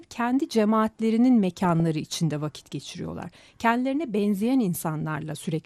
hep kendi cemaatlerinin mekanları içinde vakit geçiriyorlar. Kendilerine benzeyen insanlarla sürekli